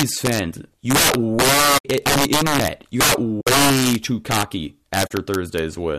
fans, you got way on the internet, you got way too cocky after Thursday's win.